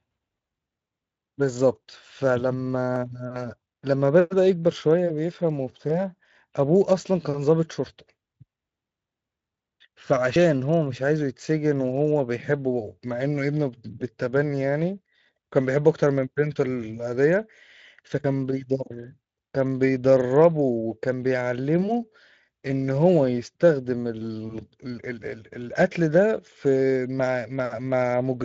بالظبط فلما لما بدأ يكبر شوية بيفهم وبتاع ابوه اصلا كان ضابط شرطة فعشان هو مش عايزه يتسجن وهو بيحبه مع انه ابنه بالتبني يعني كان بيحبه اكتر من بنته العادية فكان بيضر كان بيدربه وكان بيعلمه ان هو يستخدم ال... ال... ال... ال- القتل ده في مع مع, مع